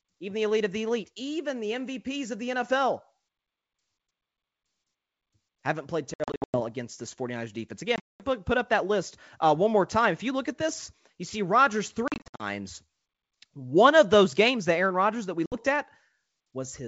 even the elite of the elite, even the MVPs of the NFL haven't played terribly well against this 49ers defense. Again, if we could put, put up that list uh, one more time, if you look at this, you see Rodgers three times. One of those games that Aaron Rodgers that we looked at was his